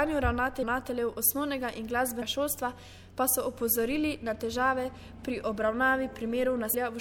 ravnateljic ravnateljev osnovnega in glasbenega šolstva pa so opozorili na težave pri obravnavi primerov nasilja